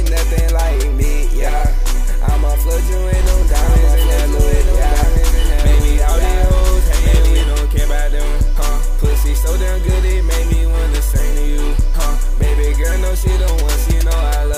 damn good, it made me wanna sing to you, huh? Baby girl, no, she the one, she know I